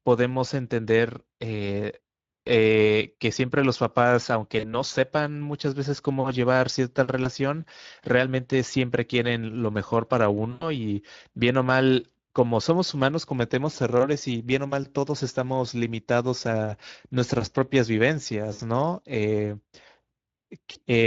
podemos entender eh, eh, que siempre los papás, aunque sepan muchas veces cómo llevar cierta relación, realmente siempre quieren lo mejor para uno y bien o mal. Como somos humanos cometemos errores y bien o mal todos estamos limitados a nuestras propias vivencias, ¿no? Eh,